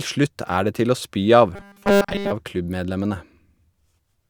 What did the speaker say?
slutt er det til å spy av - for ei av klubbmedlemmene.